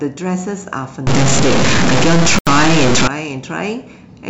the dresses are fantastic I keep on trying and trying and trying